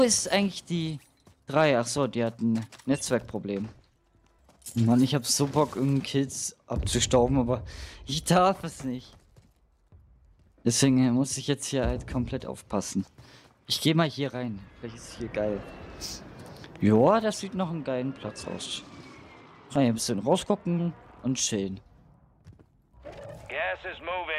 ist eigentlich die 3? Achso, die hat ein Netzwerkproblem. Mann, ich hab so Bock, irgendeinen Kids abzustauben, aber ich darf es nicht. Deswegen muss ich jetzt hier halt komplett aufpassen. Ich gehe mal hier rein. Vielleicht ist es hier geil. Joa, das sieht noch einen geilen Platz aus. Kann hier ein bisschen rausgucken und chillen. Gas is moving.